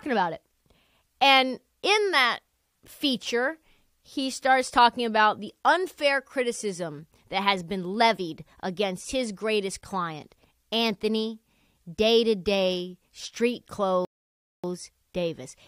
about it. And in that feature, he starts talking about the unfair criticism that has been levied against his greatest client, Anthony, day to day, street clothes Davis.